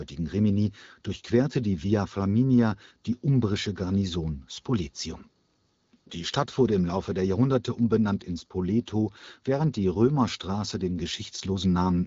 heutigen Rimini, durchquerte die Via Flaminia die umbrische Garnison Spoletium. Die Stadt wurde im Laufe der Jahrhunderte umbenannt in Spoleto, während die Römerstraße den geschichtslosen Namen